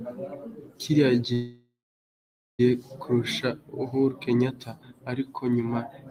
kiriya gihe kurusha Uhuru Kenyatta ariko nyuma